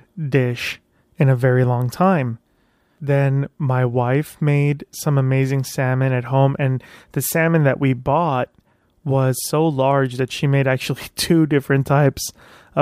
dish in a very long time. Then my wife made some amazing salmon at home, and the salmon that we bought was so large that she made actually two different types